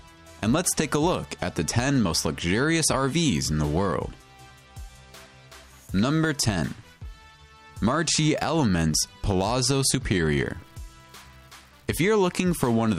and let's take a look at the 10 most luxurious RVs in the world. Number 10. Marchi Elements Palazzo Superior. If you're looking for one of